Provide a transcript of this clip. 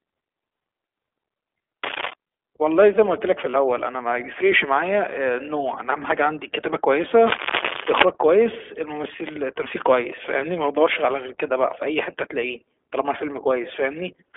والله زي ما قلت لك في الاول انا ما بيفرقش معايا آه، النوع انا اهم حاجه عندي الكتابه كويسه الاخراج كويس الممثل التمثيل كويس فاهمني ما بدورش على غير كده بقى في اي حته تلاقيه طالما الفيلم كويس فاهمني